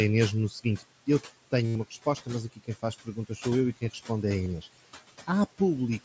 Inês no seguinte: eu tenho uma resposta, mas aqui quem faz perguntas sou eu e quem responde é a Inês há público